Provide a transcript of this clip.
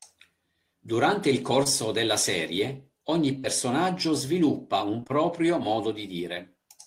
Durante il corso della serie, ogni personaggio sviluppa un proprio modo di dire.